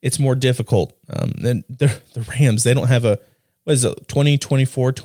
it's more difficult. Um, the, the Rams, they don't have a what is it 2024